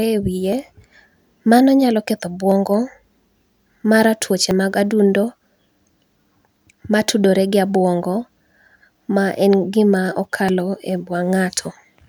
e wiye, mano niyalo ketho obwonigo mare tuoche mag adunido ma tudore gi obwonigo, ma eni gima okalo e wanig' nig'ato.